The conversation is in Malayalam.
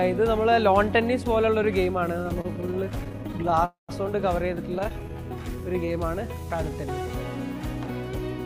ഇത് നമ്മൾ ലോൺ ടെന്നീസ് പോലുള്ള ഒരു ഗെയിമാണ് നമ്മൾ ഫുള്ള് ഗ്ലാസ് കൊണ്ട് കവർ ചെയ്തിട്ടുള്ള ഒരു ഗെയിമാണ് പാഡൽ ടെന്നീസ്